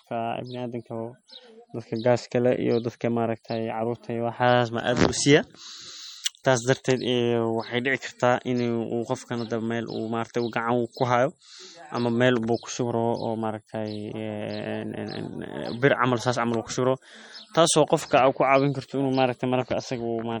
qofka ah binadanka hubo dadka gaaskayla iyo dadka maareyta caruurta iyo waxa isma adkaysiga. Taas darteed ee waxay dhici kartaa inuu uu qofka nada meel uu maalinta gacan ku habo ama meel boo ku sugro oo maalinteeey ee bir amris as amru ku sugro. Taasoo qofka ku caawin karto inuu maalintii malaabka asagoo